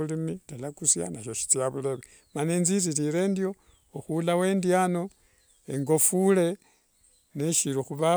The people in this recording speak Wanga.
muvulimi nashio shithia avuleve mana thiririre endio khula wendiano engekofule neshiri